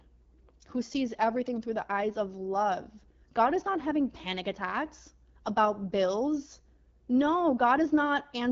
who sees everything through the eyes of love. God is not having panic attacks about bills. No, God is not